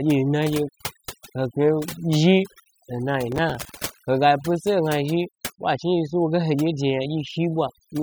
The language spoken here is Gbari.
ɗye ena ɗye, he kna wo zhi, ena ina, hega yi pise he gna zhi wa chni zhi zhim se woga he ɗye de ynadyi yi shi’ ɓwa nɗye